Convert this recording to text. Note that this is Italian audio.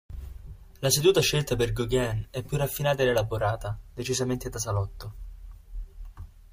La seduta scelta per Gauguin è più raffinata ed elaborata, decisamente da salotto.